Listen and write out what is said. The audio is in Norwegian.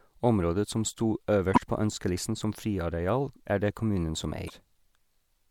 Området som sto øverst på ønskelisten som friareal, er det kommunen som eier.